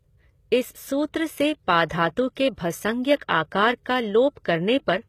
लोपः इस सूत्र से पाधातु के भसंज्ञक आकार का लोप करने पर